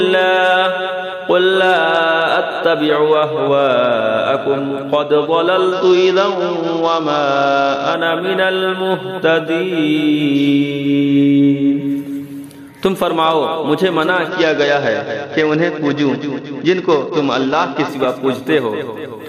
اللہ قل لا أتبع أهواءكم قد ضللت إذا وما أنا من المهتدين تم فرماؤ مجھے منع کیا گیا ہے کہ انہیں پوجوں جن کو تم اللہ کے سوا پوجتے ہو